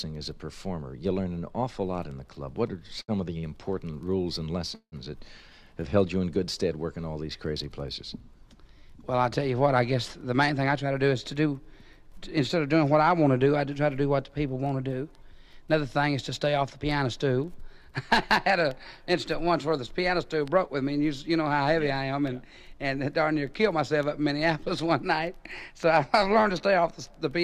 as a performer. You learn an awful lot in the club. What are some of the important rules and lessons that have held you in good stead working all these crazy places? Well, I'll tell you what, I guess the main thing I try to do is to do, to, instead of doing what I want to do, I do try to do what the people want to do. Another thing is to stay off the piano stool. I had an incident once where this piano stool broke with me, and you, you know how heavy I am, and, yeah. and darn near killed myself up in Minneapolis one night. So I, have learned to stay off the, the